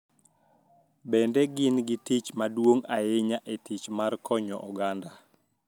Bende, gin gi tich maduong� ahinya e tich mar konyo oganda